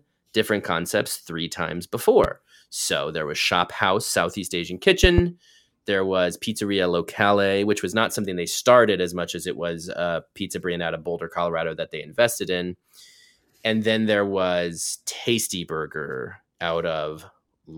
different concepts three times before. So there was Shop House Southeast Asian Kitchen, there was Pizzeria Locale, which was not something they started as much as it was a pizza brand out of Boulder, Colorado that they invested in. And then there was Tasty Burger out of